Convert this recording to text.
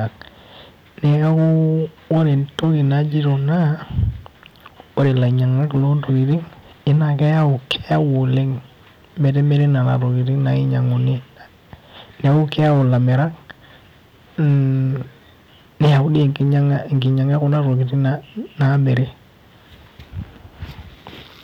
Niaku ore entoki najoito naa ore ilainyiangak loontokin eji naa keyau oleng netimiri nena tokitin n aas inyisnguni. Neaku keyau ilamirak neyau dii enkiyianga ekuna tokitin naamiri.